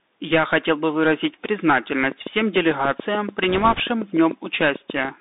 Я хотел бы выразить признательность всем делегациям, принимавшим в нем участие.